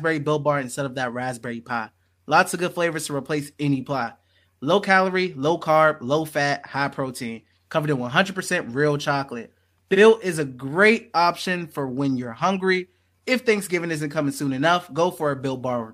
Built Bar instead of that raspberry pie. Lots of good flavors to replace any pie. Low calorie, low carb, low fat, high protein. Covered in 100% real chocolate. Built is a great option for when you're hungry. If Thanksgiving isn't coming soon enough, go for a Built Bar or